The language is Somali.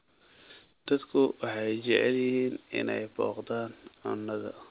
Dadku waxay jecel yihiin inay booqdaan cunnada.